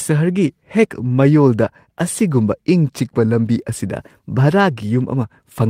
ꯁꯍꯔꯒꯤ ꯍꯦꯛ ꯃꯌꯣꯜꯗ ꯑꯁꯤꯒꯨꯝꯕ ꯏꯪ-ꯆꯤꯛꯄ ꯂꯝꯕꯤ ꯑꯁꯤꯗ ꯚꯔꯥꯒꯤ ꯌꯨꯝ ꯑꯃ